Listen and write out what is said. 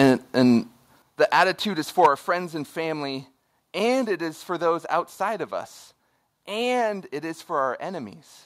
And, and the attitude is for our friends and family, and it is for those outside of us and it is for our enemies.